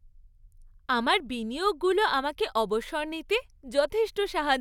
আমার বিনিয়োগগুলো আমাকে অবসর নিতে যথেষ্ট সাহায্য